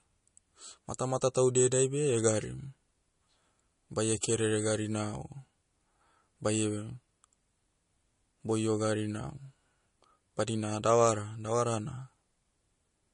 Matamata taude edai beh egarim. Baie kerere garina o, baie, boio garina o, badina davara. Davara na,